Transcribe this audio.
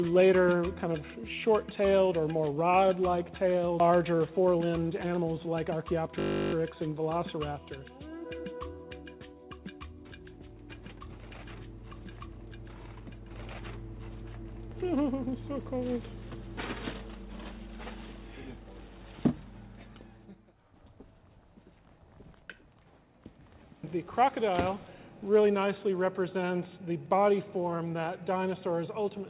later kind of short-tailed or more rod-like tailed, larger four-limbed animals like Archaeopteryx and Velociraptor. it's so cold. The crocodile really nicely represents the body form that dinosaurs ultimately